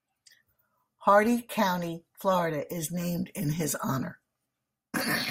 Hardee County, Florida is named in his honor.